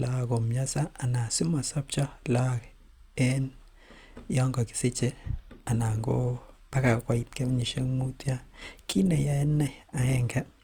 lakok komasabcha anan simosabcho ih en Yoon kokisiche anan ko bag koit kenyisiek muut Yoon kit neyae cheuu aege